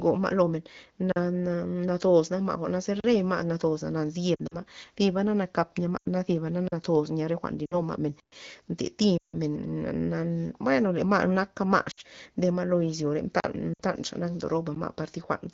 ma' lo men na- na nazos nak jwa'na ze re ma' nazosa na nzyebna ma', thiba na nak nya ma' na thiba na nazos nya re jwa'n nlinu ma' men, ntatima' men na- na bueno le ma' naka ma' nde ma' lo izyore mtan- mtan xa nak xa mdo roba ma' par thi jwa'n